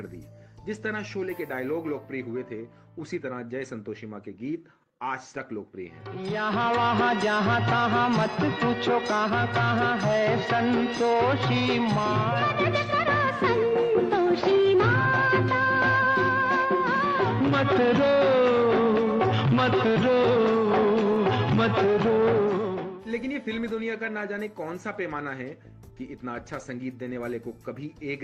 दी जिस तरह शोले के डायलॉग लोकप्रिय हुए थे उसी तरह जय संतोषी माँ के गीत आज तक लोकप्रिय हैं। यहाँ वहाँ जहाँ तहाँ मत पूछो कहाँ कहाँ है संतोषी माँ मत रो मत रो मत रो लेकिन ये फिल्मी दुनिया का ना जाने कौन सा पैमाना है कि इतना अच्छा संगीत देने वाले को कभी ए